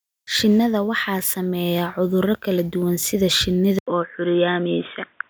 Shinnida waxaa saameeya cuduro kala duwan sida shinnida oo curyaamisa.